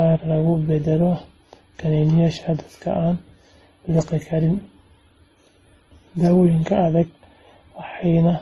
qaar lagu bedelo kaniiniyaasha dadka aan liqi karin dawooyinka adag waxayna